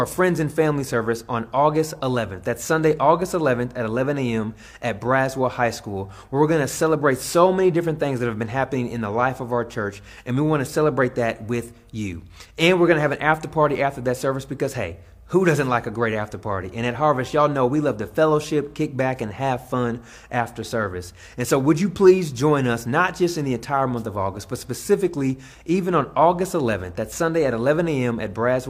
our Friends and Family service on August 11th. That's Sunday, August 11th at 11 a.m. at Braswell High School, where we're going to celebrate so many different things that have been happening in the life of our church, and we want to celebrate that with you. And we're going to have an after party after that service because, hey, who doesn't like a great after party? And at Harvest, y'all know we love to fellowship, kick back, and have fun after service. And so, would you please join us, not just in the entire month of August, but specifically even on August 11th, that Sunday at 11 a.m. at Braswell